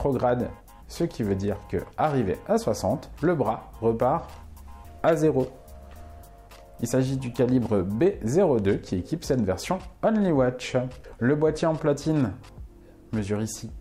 rétrogrades, ce qui veut dire que arrivé à 60, le bras repart à 0. Il s'agit du calibre B02 qui équipe cette version Only Watch. Le boîtier en platine mesure ici